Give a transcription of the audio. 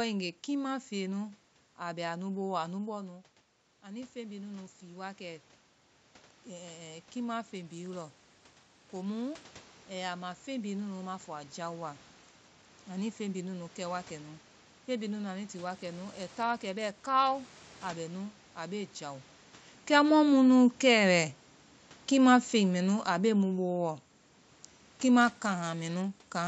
kiima feŋnu a bɛ a nu boɔ, anu bɔnu anui feŋ bi nunu fii wakɛ ɛ, ɛ, ɛ kiima feŋ bi lɔ. Ko mu a ya ma feŋ bi nunu ma fua jaowa. Anui feŋ bi nunu kɛ wakɛ nu. Feŋ bi nunu anui ti wakɛ nu. Ai ta wakɛ bɛ kao, a bɛ nu. A be jao. Kɛ mua mu nu kɛ wɛ, kiima feŋ mɛ nu a be mu boɔ, kiima kaŋga mɛ nu. Kaŋga